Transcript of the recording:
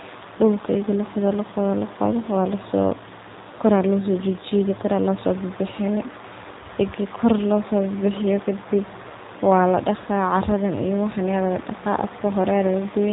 dulka egi laqodo laqodo kadib kor ayaa losobixini walasojhijidi , hadi laisticmali rabo